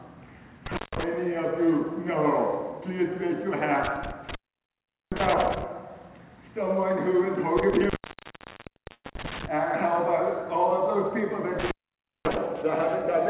many of you know, please raise you have someone who is hard and how about all of those people that are denial, that haven't done